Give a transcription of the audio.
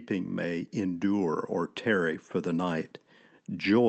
weeping may endure or tarry for the night, joy